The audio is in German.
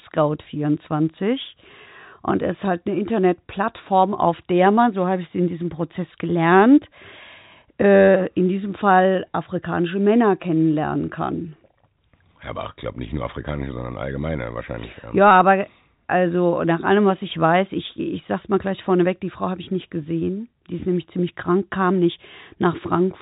Scout 24. Und ist halt eine Internetplattform, auf der man, so habe ich es in diesem Prozess gelernt, äh, in diesem Fall afrikanische Männer kennenlernen kann. Ja, aber ich glaube nicht nur afrikanische, sondern allgemeine wahrscheinlich. Ja, aber also nach allem, was ich weiß, ich, ich sag's mal gleich vorneweg, die Frau habe ich nicht gesehen. Die ist nämlich ziemlich krank, kam nicht nach Frankfurt.